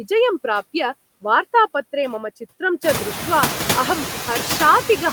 विजयं प्राप्य, वार्तापत्रे मम चित्रं च दृष्ट्वा अहं हर्षातिगः